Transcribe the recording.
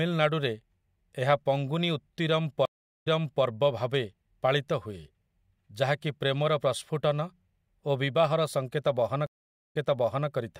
ତାମିଲନାଡୁରେ, ଏହା ପଙ୍ଗୁନି ଉତ୍ତିରମ୍ ପର୍ବ ଭାବେ ପାଳିତ ହୁଏ, ଯାହାକି ପ୍ରେମର ପ୍ରସ୍ଫୁଟନ ଓ ବିବାହର ସଙ୍କେତ ବହନ କରିଥାଏ